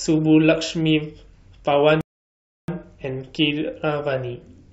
Subbulakshmi Pawan and Keeravani